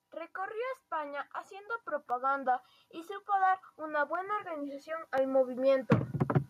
Recorrió España haciendo propaganda y supo dar una buena organización al movimiento.